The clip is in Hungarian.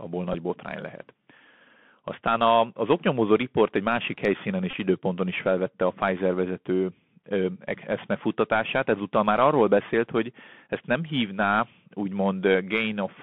abból nagy botrány lehet. Aztán a, az oknyomozó riport egy másik helyszínen és időponton is felvette a Pfizer vezető eszmefuttatását, ezúttal már arról beszélt, hogy ezt nem hívná úgymond gain of